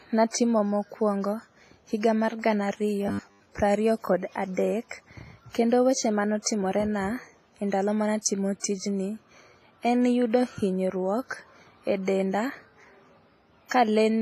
natimo mokwongo higa mar gana ariyo, piero ariyo kod adek. Kendo weche mane otimore na e ndalo mane atimo tijni, en yudo hinyruok e denda, ka le